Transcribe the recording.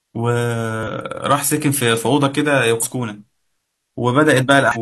وراح ساكن في في أوضة كده يقال مسكونة وبدأت بقى